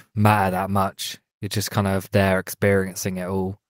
matter that much. You're just kind of there experiencing it all.